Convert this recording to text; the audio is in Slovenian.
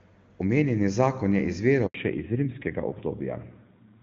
Omenjeni zakon je izviral še iz rimskega obdobja.